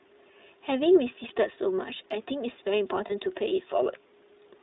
having received so much I think it's very important to pay it forward